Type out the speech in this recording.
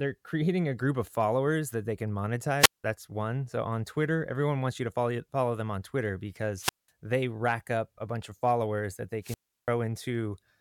they're creating a group of followers that they can monetize. That's one. So on Twitter, everyone wants you to follow follow them on Twitter because they rack up a bunch of followers that they throw into